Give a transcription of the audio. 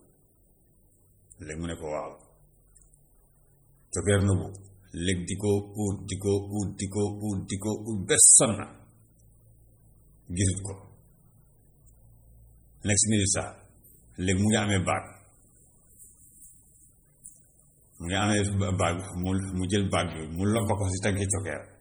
lëg mu ne ko waaw, cokkeer nëbbu lëg di ko ut, di ko ut, di ko ut, di ko ut, ba sonna gisut ko next minute sa lëg mu ngi ame baag, mu ngi ame ba- baag mu mu jël baag boobu mu lonko ko si tànki cokkeer,